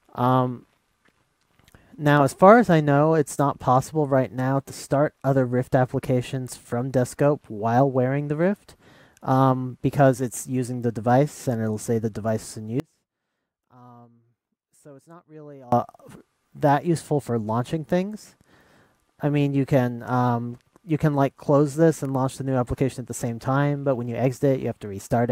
Um, now, as far as I know, it's not possible right now to start other Rift applications from Deskope while wearing the Rift um, because it's using the device and it'll say the device is in use. uh, that useful for launching things. I mean, you can um, you can like close this and launch the new application at the same time, but when you exit it, you have to restart